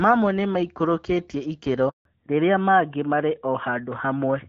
Mamwe nĩ maikũrũkĩtie ikĩro rĩrĩa mangĩ marĩ o handu hamwe.